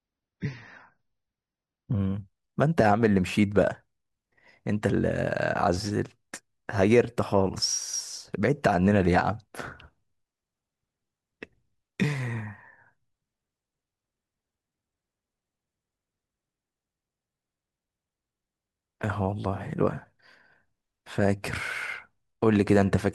مم. ما انت يا عم اللي مشيت بقى انت اللي عزلت هيرت خالص بعدت عننا ليه يا عم اه والله الوقت فاكر قول لي كده انت فاكر